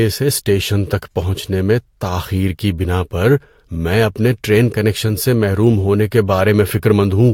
سے اسٹیشن تک پہنچنے میں تاخیر کی بنا پر میں اپنے ٹرین کنکشن سے محروم ہونے کے بارے میں فکرمند ہوں.